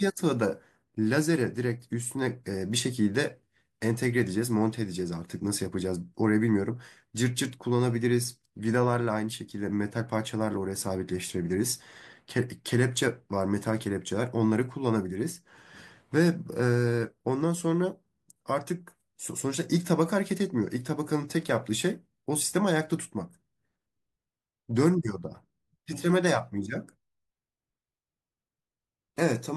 yatağı da lazere direkt üstüne e, bir şekilde entegre edeceğiz, monte edeceğiz artık. Nasıl yapacağız orayı bilmiyorum. Cırt cırt kullanabiliriz. Vidalarla aynı şekilde metal parçalarla oraya sabitleştirebiliriz. Ke- kelepçe var, metal kelepçeler. Onları kullanabiliriz. Ve e, ondan sonra artık so- sonuçta ilk tabaka hareket etmiyor. İlk tabakanın tek yaptığı şey o sistemi ayakta tutmak. Dönmüyor da. Titreme de yapmayacak. Evet, tam